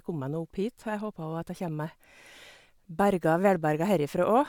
kom meg nå opp hit, så jeg håper jo at jeg kjem meg berga velberga herifra òg.